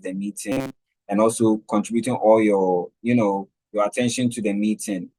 the meeting and also contributing all your, you know, your attention to the meeting,